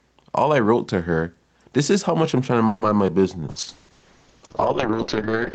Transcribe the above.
All I wrote to her, this is how much I'm trying to mind my business. All I wrote to her